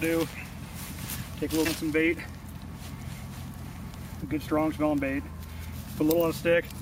do, take a little handsome bait, a good strong smelling bait, put a little on a stick,